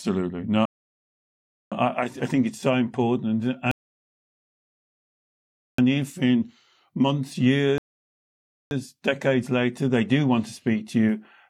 Absolutely. No, I, I think it's so important. And if in months, years, decades later, they do want to speak to you,